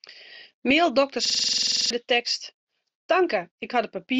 Mail dokter de tekst: Tanke, ik ha de